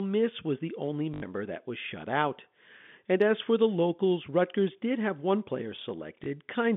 Miss was the only member that was shut out. And as for the locals, Rutgers did have one player selected, kind